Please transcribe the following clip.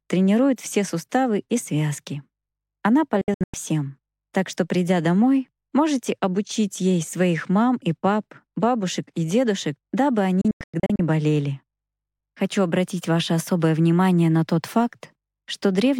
тренирует все суставы и связки. Она полезна всем. Так что, придя домой, можете обучить ей своих мам и пап, бабушек и дедушек, дабы они никогда не болели. Хочу обратить ваше особое внимание на тот факт, что древние